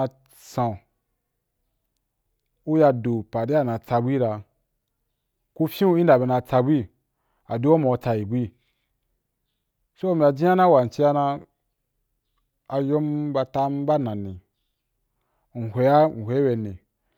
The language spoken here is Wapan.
san’u, u ya di pa’ ri a na tsabu’i ra, ku fyen’u ndea u na tsabu’ ra aji au ma u tsayi-bui adi au ma u tsayi bui so u mbyaa jin’a na wan m cia na ayom ba atam ba nani, m hwea m hwei be ni,